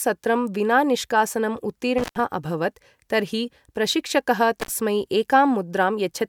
सत्रं विना निष्कासनम् उत्तीर्णः अभवत्, तर्हि प्रशिक्षकः तस्मै एकां मुद्राम् यच्छति